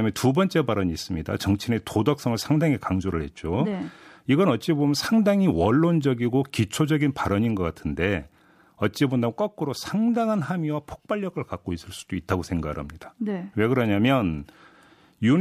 두 번째 발언이 있습니다. 정치인의 도덕성을 상당히 강조를 했죠. 네. 이건 어찌 보면 상당히 원론적이고 기초적인 발언인 것 같은데 어찌 본다면 거꾸로 상당한 함의와 폭발력을 갖고 있을 수도 있다고 생각을 합니다. 네. 왜 그러냐면 유니스